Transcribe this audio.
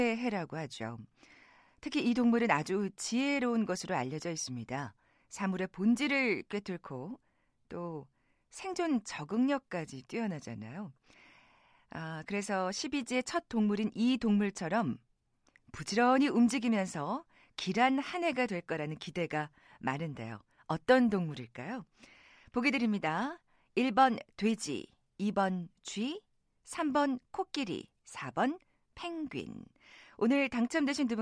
해라고 하죠. 특히 이 동물은 아주 지혜로운 것으로 알려져 있습니다. 사물의 본질을 꿰뚫고 또 생존 적응력까지 뛰어나잖아요. 아, 그래서 12지의 첫 동물인 이 동물처럼 부지런히 움직이면서 길한 한 해가 될 거라는 기대가 많은데요. 어떤 동물일까요? 보기 드립니다. 1번 돼지, 2번 쥐, 3번 코끼리, 4번 펭귄. 오늘 당첨되신 두